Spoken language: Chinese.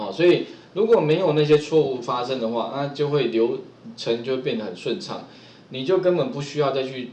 哈。所以如果没有那些错误发生的话，那就会流程就变得很顺畅，你就根本不需要再去